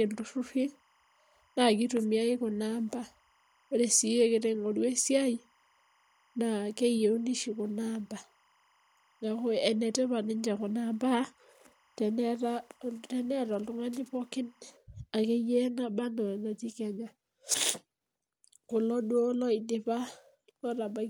Ore sii egira aingoru esiai naa keyieuni oshi kumaamba. Neaku enetipat oleng kunaamba teneeta oltungani obaana olotii Kenya. Kulo duo oidipa aatabaiki